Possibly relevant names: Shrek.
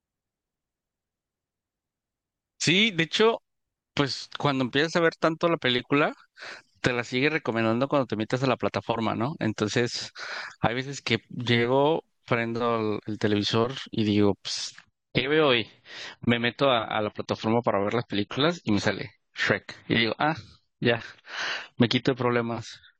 Sí, de hecho, pues cuando empiezas a ver tanto la película, te la sigue recomendando cuando te metes a la plataforma, ¿no? Entonces, hay veces que llego, prendo el, el televisor y digo, pues, ¿qué veo hoy? Me meto a, a la plataforma para ver las películas y me sale Shrek. Y digo, ah, ya, me quito de problemas.